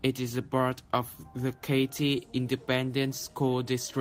It is a part of the Katy Independent School District.